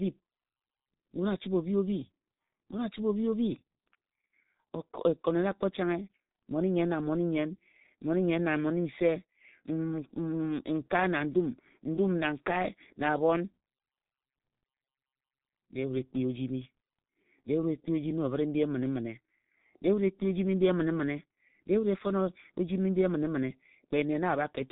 bhip. Ngun a chibhe obhi obhi ngun a chibhe obhi obhi ekone na kpo chonghe, mmon-i-nnyen, mmon-i-nnyen na mmon-i-nse nkae na ndum, n dum na nkae na abhon. Dee wut e kpi ojimi, dee wut e kpii ojimi obhǝre mbi eminemine dee wut e. Kpii ojimi mbi eminemine dee wote fon oji mi mbi emǝne mine kpe nne na a bhae ka etek